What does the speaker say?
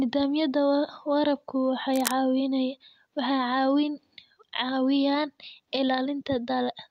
Nidaamyada waraabku waxay caawiyaan ilaalinta